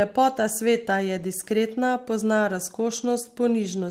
Lepota sveta je diskretna, pozna razkošnost ponižnosti.